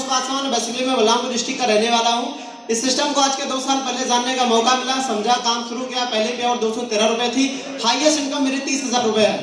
Paswan basically मैं Balrampur district का रहने वाला हूँ इस सिस्टम को आज के दो साल पहले जानने का मौका मिला समझा काम शुरू किया पहले पे और दो सौ तेरह रुपए थी हाईएस्ट इनकम मेरी तीस हज़ार रुपए है